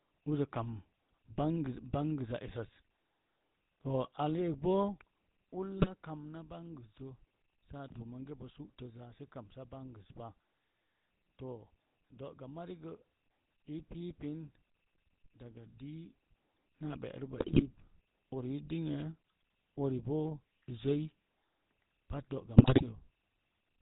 uzə kam bangəza essas to a le'ekbo ulla kamna bangəszə sa doo monge bo su'te zaas sə kamsa bangəs pa to do'gamari gə i piipin daga dii naa ɓe'rəb ba iib uri i dəngye uribo zəi pat do'gamariro